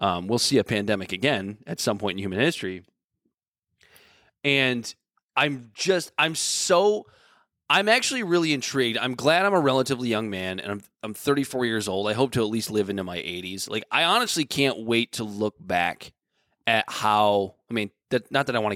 um, we'll see a pandemic again at some point in human history. And I'm just, I'm so, I'm actually really intrigued. I'm glad I'm a relatively young man and I'm, I'm 34 years old. I hope to at least live into my 80s. Like, I honestly can't wait to look back at how I mean, that, not that I want to